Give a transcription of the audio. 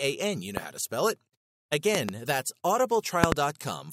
you know how to spell it. Again, that's audibletrial.com